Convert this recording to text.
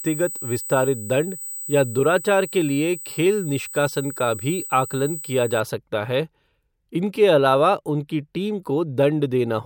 व्यक्तिगत विस्तारित दंड या दुराचार के लिए खेल निष्कासन का भी आकलन किया जा सकता है, इनके अलावा उनकी टीम को दंड देना